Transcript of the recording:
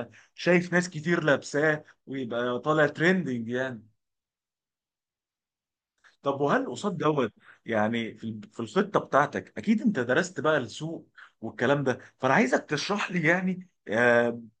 شايف ناس كتير لابساه ويبقى طالع ترندنج يعني طب وهل قصاد دوت يعني في ال- في الخطه بتاعتك اكيد انت درست بقى السوق والكلام ده فانا عايزك تشرح لي يعني آه،